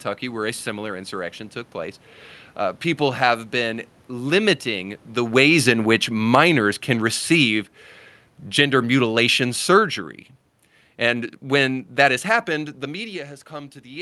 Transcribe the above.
Kentucky, where a similar insurrection took place, uh, people have been limiting the ways in which minors can receive gender mutilation surgery. And when that has happened, the media has come to the